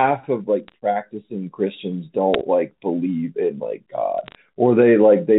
half of like practicing christians don't like believe in like god or they like they